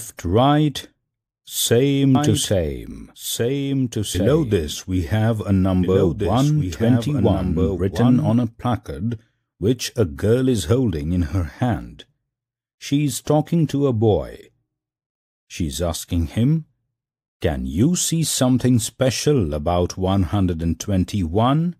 right, same to same. Below this we have a number 121 written on a placard which a girl is holding in her hand. She is talking to a boy. She is asking him, Can you see something special about 121?